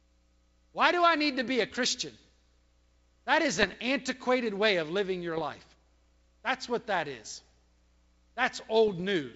Why do I need to be a Christian? That is an antiquated way of living your life. That's what that is. That's old news.